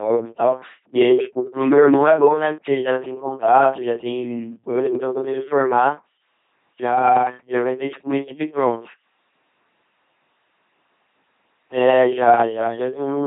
obra e tal. E aí tipo pro meu irmão é bom, né? Porque já tem contato, já tem coisa, então quando ele formar, já já vai ter tipo uma equipe pronta. É, já já já tem um,